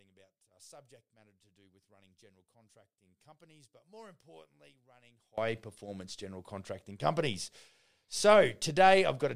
about a uh, subject matter to do with running general contracting companies, but more importantly, running high performance general contracting companies. So today I've got a